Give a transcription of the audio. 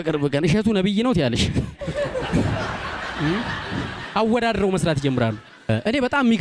በቅርብ ቀን እሸቱ ነብይ ነው ትያለሽ። አወዳድረው መስራት ይጀምራሉ። እኔ በጣም